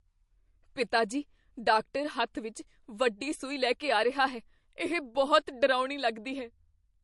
ਪਿਤਾ ਜੀ, ਡਾਕਟਰ ਹੱਥ ਵਿੱਚ ਵੱਡੀ ਸੂਈ ਲੈ ਕੇ ਆ ਰਿਹਾ ਹੈ ਇਹ ਬਹੁਤ ਡਰਾਉਣੀ ਲੱਗਦੀ ਹੈ